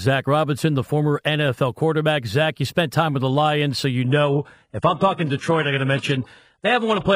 Zach Robinson, the former NFL quarterback. Zach, you spent time with the Lions, so you know if I'm talking Detroit, I got to mention they haven't won a